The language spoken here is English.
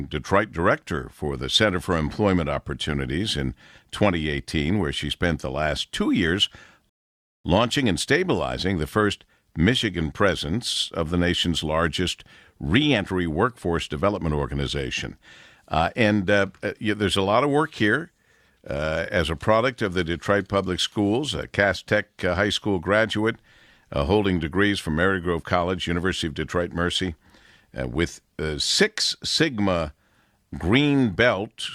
Detroit director for the Center for Employment Opportunities in 2018, where she spent the last two years launching and stabilizing the first Michigan presence of the nation's largest Reentry Workforce Development Organization. Uh, and uh, uh there's a lot of work here. Uh, as a product of the Detroit Public Schools, a Cass Tech uh, High School graduate uh, holding degrees from Marygrove College, University of Detroit Mercy, with Six Sigma Green Belt